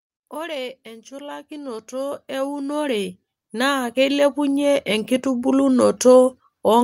ore enchulakinoto eunore naa keilepunye enkitubulunoto oo